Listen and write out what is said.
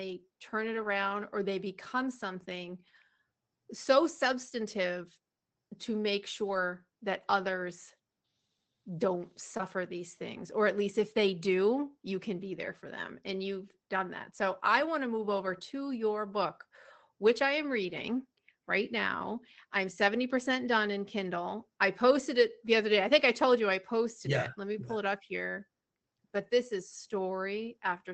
they turn it around or they become something so substantive to make sure that others don't suffer these things or at least if they do you can be there for them and you've done that so i want to move over to your book which i am reading right now i'm 70% done in kindle i posted it the other day i think i told you i posted yeah. it let me pull yeah. it up here but this is story after